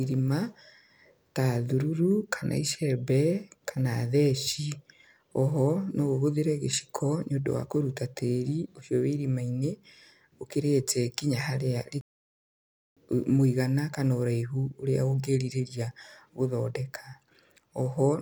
irima. Ta thururu, kana icembe, kana theci. O ho, no ũhũthĩre gĩciko nĩ ũndũ wa kũruta tĩĩri ũcio wĩ irima-inĩ, ũkĩrĩte nginya harĩa mũigana kana ũraihu ũrĩa ũngĩrirĩria gũthondeka. O ho